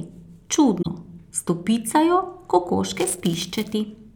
čudno, stopicajo kokoške s piščeti.